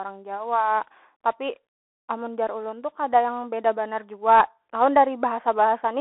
orang jawa tapi amun jar ulun tu kada yang beda banar jua tahon dari bahasa- bahasa ni